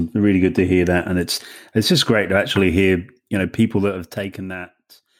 Really good to hear that, and it's it's just great to actually hear you know people that have taken that